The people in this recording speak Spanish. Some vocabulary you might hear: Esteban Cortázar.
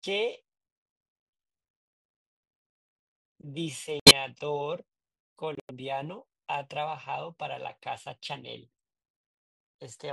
¿qué diseñador colombiano ha trabajado para la casa Chanel? ¿Esteban